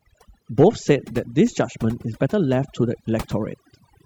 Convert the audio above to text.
both said that this judgement is better left to the electorate